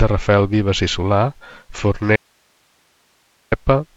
de Rafael Vives i Solà, forner Josepa